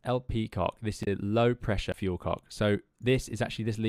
LP cock. This the low pressure fuel cock. So this is actually this